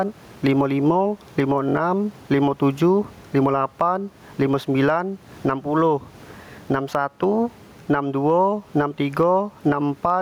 limo limo, limo enam, limo tujuh, limo lapan, limo sembilan, enam puluh, enam satu, enam duo, enam tigo, enam empat,